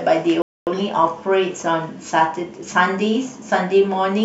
whereby they only operates on Satur~ Sundays Sunday morning